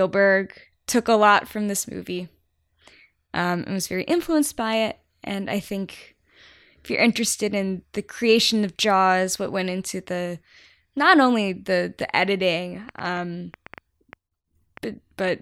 Spielberg took a lot from this movie um, and was very influenced by it. And I think if you're interested in the creation of Jaws, what went into the not only the the editing, um, but but